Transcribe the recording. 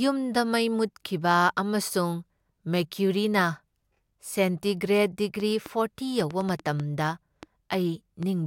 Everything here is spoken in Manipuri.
ꯌꯨꯝꯗ ꯃꯩ ꯃꯨꯠꯈꯤꯕ ꯑꯃꯁꯨꯡ ꯃꯦꯀ꯭ꯌꯨꯔꯤꯅ ꯁꯦꯟꯇꯤꯒ꯭ꯔꯦꯗ ꯗꯤꯒ꯭ꯔꯤ ꯐꯣꯔꯇꯤ ꯌꯧꯕ ꯃꯇꯝꯗ ꯑꯩ ꯅꯤꯡꯕ